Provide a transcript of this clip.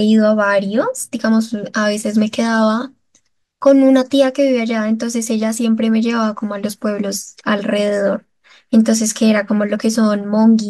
ido a varios, digamos, a veces me quedaba con una tía que vive allá, entonces ella siempre me llevaba como a los pueblos alrededor. Entonces, que era como lo que son Monguí,